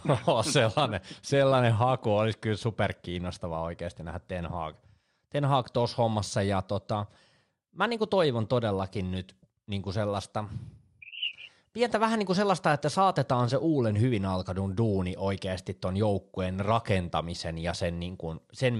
olla sellainen, sellainen haku, olisi kyllä superkiinnostavaa oikeasti nähdä Ten Hag, Ten Hag tuossa hommassa, ja tota, mä niin kuin toivon todellakin nyt niin kuin sellaista, pientä vähän niin kuin sellaista, että saatetaan se uulen hyvin alkanut duuni oikeasti ton joukkueen rakentamisen ja sen, niin kuin, sen